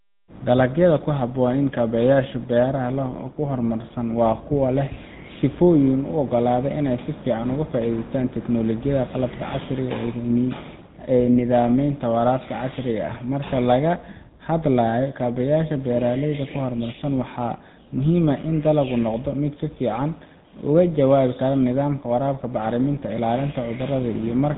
Dalagyada ku habboon kaabayaasha beeraha ee horumarsan waa kuwa leh sifooyin u oggolaanaya inay si fiican uga faa’iidaystaan tiknoolajiyada, qalabka casriga ah iyo nidaamyada waraabka casriga ah. Marka laga hadlayo kaabayaasha beeraha horumarsan, waxaa muhiim ah in dalagu noqdo mid si fiican uga jawaaba nidaamka waraabka, bacriminta, iyo ilaalinta cudurada, isla